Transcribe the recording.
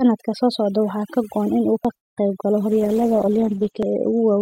Sannadka soo socda waxaa ka go'an in uu ka qaybgalo horyaallada Olombikada ee ugu